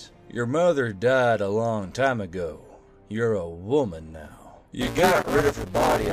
Your mother died a long time ago. You're a woman now. You got rid of her body a